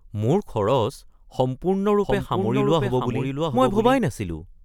মোৰ খৰচ সম্পূৰ্ণৰূপে সামৰি লোৱা হ’ব বুলি মই ভবাই নাছিলো। (মই)